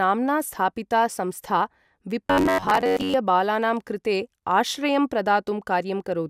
नाम्ना स्थापिता संस्था विपन्नभारतीयबालानां कृते आश्रयं प्रदातुं कार्यं करोति।